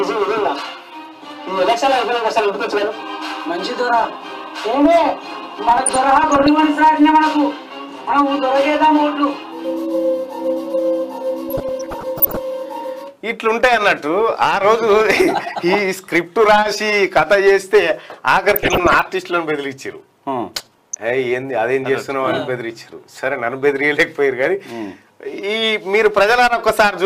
busy ఉన్నా ఈ ఎలక్షన్లో ఒకసారి మంచి ఏమే మనకు దొర మనకు ఓట్లు ఇట్లుంటాయి అన్నట్టు ఆ రోజు ఈ స్క్రిప్ట్ రాసి కథ చేస్తే ఆఖరికి ఆర్టిస్టులను బెదిరించారు ఏంది అదేం చేస్తున్నావు అని బెదిరించారు సరే నన్ను బెదిరియలేకపోయారు కానీ ఈ మీరు ప్రజలను ఒక్కసారి